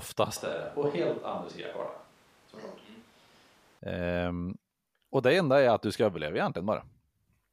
oftast är det på helt andra sidan kartan. Såklart. Um, och det enda är att du ska överleva egentligen bara.